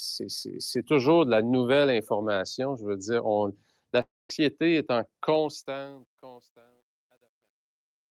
c'est toujours de la nouvelle information. Je veux dire, on, la société est en constante, constante adaptation. Oui,